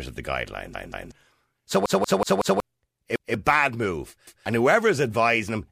of the guidelines, right? So it was wrong. It was a bad move, and whoever is advising him